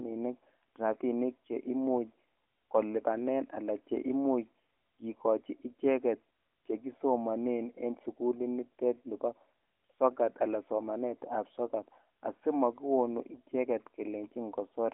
rabinik che imuch koliban ala che imucn kikochi icheget che kisomonenn en sukulit nitet nibo sokat ala somanet ab sokat asimakiwon icheget kelenjin kosor